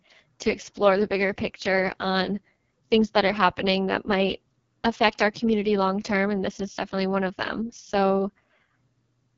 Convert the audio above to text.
to explore the bigger picture on things that are happening that might affect our community long term, and this is definitely one of them. So,